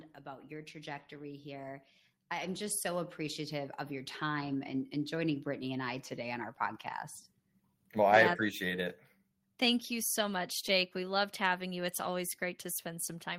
about your trajectory here. I'm just so appreciative of your time and, and joining Brittany and I today on our podcast. Well, I appreciate it. Thank you so much, Jake. We loved having you. It's always great to spend some time